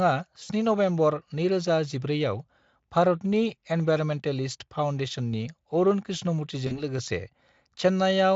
7 November 2014 आव भारतनि environmentalist फाउन्डेशननि अरुण कृष्णमूर्तिजों लोगोसे चेन्नाईआव